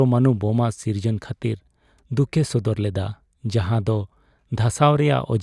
ᱯᱚᱨᱢᱟᱱᱩ ᱵᱳᱢᱟ ᱥᱤᱨᱡᱚᱱ ᱠᱷᱟᱹᱛᱤᱨ ᱫᱩᱠᱮ ᱥᱚᱫᱚᱨ ᱞᱮᱫᱟ ᱡᱟᱦᱟᱸ ᱫᱚ ᱫᱷᱟᱥᱟᱣ ᱨᱮᱭᱟᱜ